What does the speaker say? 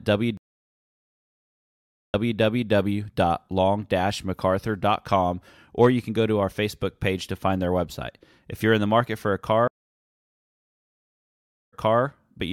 www.long-macarthur.com or you can go to our Facebook page to find their website. If you're in the market for a car, but you